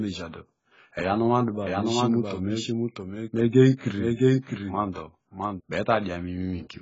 evomeja dọ eyan inwaduba me sise muto mfen kiri mando baw eta dian mu inwikiyo